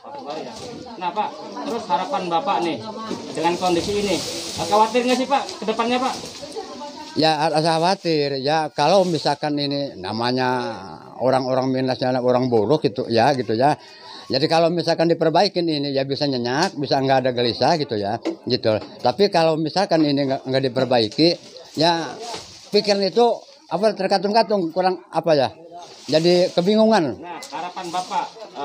ya. Nah Pak, terus harapan Bapak nih dengan kondisi ini, khawatir nggak sih Pak kedepannya Pak? ya rasa khawatir ya kalau misalkan ini namanya orang-orang minusnya orang buruk gitu ya gitu ya jadi kalau misalkan diperbaiki ini ya bisa nyenyak bisa nggak ada gelisah gitu ya gitu tapi kalau misalkan ini nggak diperbaiki ya pikiran itu apa terkatung-katung kurang apa ya jadi kebingungan. Nah, harapan Bapak uh,